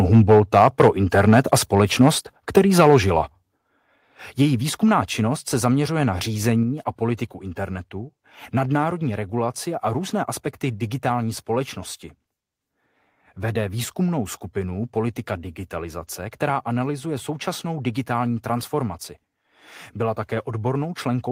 Humboldta pro internet a společnost, který založila. Její výzkumná činnost se zaměřuje na řízení a politiku internetu, nadnárodní regulaci a různé aspekty digitální společnosti. Vede výzkumnou skupinu Politika digitalizace, která analyzuje současnou digitální transformaci. Byla také odbornou členkou